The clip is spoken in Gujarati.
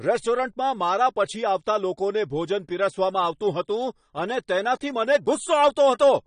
રેસ્ટોરન્ટમાં મારા પછી આવતા લોકોને ભોજન પીરસવામાં આવતું હતું અને તેનાથી મને ગુસ્સો આવતો હતો.